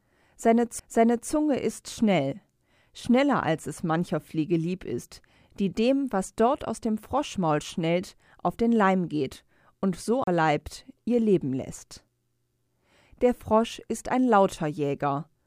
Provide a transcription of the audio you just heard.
Seine Zunge ist schnell, schneller als es mancher Fliege lieb ist, die dem, was dort aus dem Froschmaul schnellt, auf den Leim geht und so einverleibt ihr Leben lässt. Der Frosch ist ein lauter Jäger